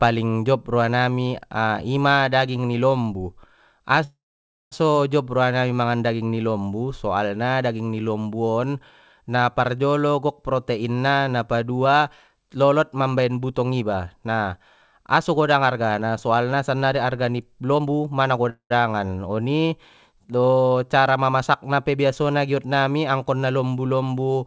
paling jop roa nami a ima daging ni lombu, aso jop roa nami mangan daging ni lombu soalna daging ni lombu on na parjolo gok protein na na padua lolot mambaen butong iba na aso godang argana soalna sannari arga ni lombu ma na godangan oni dot cara mamasakna pe biasona giot nami angkon na lombu lombu